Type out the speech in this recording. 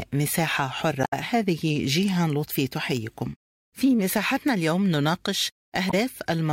مساحه حره وهذه جيهان لطفي تحييكم. في مساحتنا اليوم نناقش اهداف